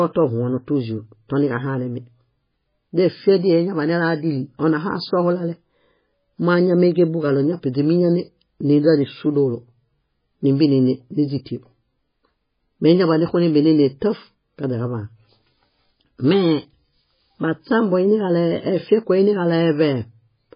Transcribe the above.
too huono túĵur, toniġahanemi. Defi díi eñaḃa nelaa díli onaho asohulae, moo áñameġebu ġaɭo ñapi źímiñane, niźanisu dólo nímbienine, níźitieb. Meñaḃa néxunembienene táf kaźaġaḃaan. Mee baśambo, iniġaɭo efiakue, iniġaɭo eḃeem,